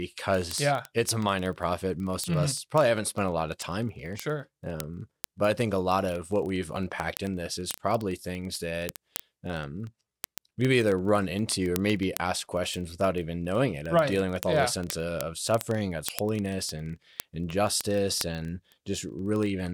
because yeah. it's a minor prophet. Most of mm-hmm. us probably haven't spent a lot of time here. Sure. Um, but I think a lot of what we've unpacked in this is probably things that um, we've either run into or maybe asked questions without even knowing it of right. dealing with all yeah. sense of, of suffering as holiness and injustice and just really even